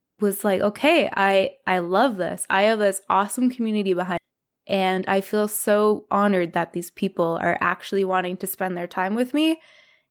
was like, okay, I I love this. I have this awesome community behind And I feel so honored that these people are actually wanting to spend their time with me